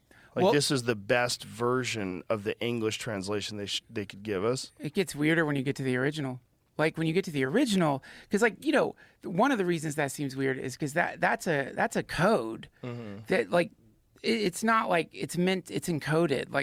Like well, this is the best version of the English translation they sh- they could give us. It gets weirder when you get to the original. Like when you get to the original, because like you know, one of the reasons that seems weird is because that that's a that's a code mm-hmm. that like it, it's not like it's meant it's encoded. Like